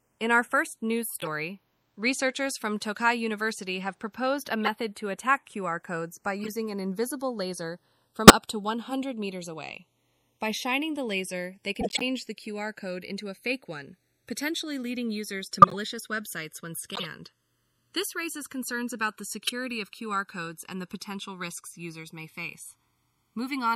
In our first news story, researchers from Tokai University have proposed a method to attack QR codes by using an invisible laser from up to 100 meters away. By shining the laser, they can change the QR code into a fake one, potentially leading users to malicious websites when scanned. This raises concerns about the security of QR codes and the potential risks users may face. Moving on